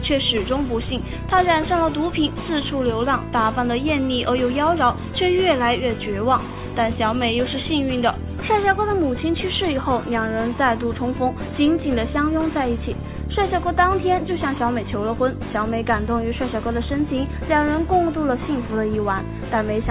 却始终不幸，她染上了毒品，四处流浪，打扮的艳丽而又妖娆，却越来越绝望。但小美又是幸运的，帅小哥的母亲去世以后，两人再度重逢，紧紧的相拥在一起。帅小哥当天就向小美求了婚，小美感动于帅小哥的深情，两人共度了幸福的一晚。但没想